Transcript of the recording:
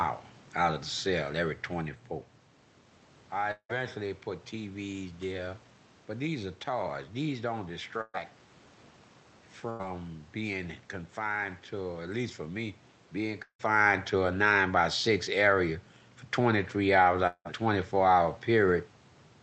hour out of the cell every 24. I eventually put TVs there, but these are toys. These don't distract from being confined to, at least for me, being confined to a nine by six area for 23 hours of 24 hour period